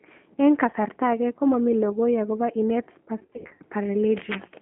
Eng' kasarta ag'e komami lokoi akopo inet Spastic paralegia